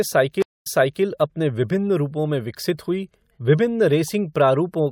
cycle अपने विभिन्न रूपों में विकसित हुई, विभिन्न रेसिंग प्रारूपों